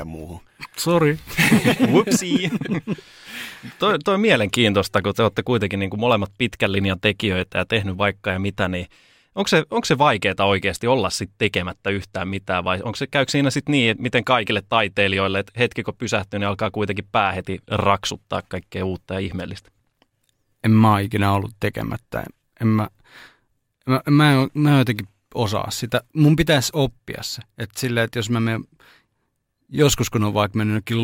muuhun. Sorry. Whoopsi. toi, toi on mielenkiintoista, kun te olette kuitenkin niin kuin molemmat pitkän linjan tekijöitä ja tehnyt vaikka ja mitä, niin onko se, onko se vaikeaa oikeasti olla sitten tekemättä yhtään mitään vai onko se, käykö siinä sitten niin, että miten kaikille taiteilijoille, että hetki kun pysähtyy, niin alkaa kuitenkin pää heti raksuttaa kaikkea uutta ja ihmeellistä? En mä ikinä ollut tekemättä. En mä, mä, mä, en, mä en jotenkin osaa sitä. Mun pitäisi oppia se. Että sille, että jos mä menen, joskus kun on vaikka mennyt